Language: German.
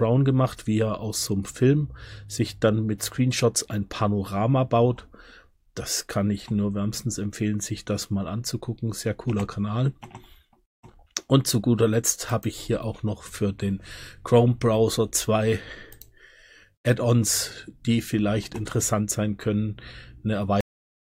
Brown gemacht, wie er aus so einem Film sich dann mit Screenshots ein Panorama baut. Das kann ich nur wärmstens empfehlen, sich das mal anzugucken. Sehr cooler Kanal. Und zu guter Letzt habe ich hier auch noch für den Chrome Browser zwei Add-ons, die vielleicht interessant sein können. Eine Erweiterung,